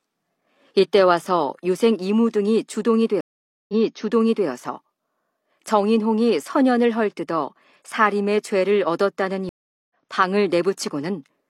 이때 와서 유생 이무 등이 주동이 되어서 정인홍이 선연을 헐뜯어 사림의 죄를 얻었다는 방을 내붙이고는